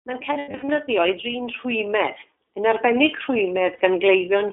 Mae'n cael ei ddefnyddio i drin rhwymedd, yn arbennig rhwymedd gan gleifion